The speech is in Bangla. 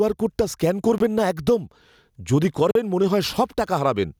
কোডটা স্ক্যান করবেন না একদম। যদি করেন, মনে হয় সব টাকা হারাবেন।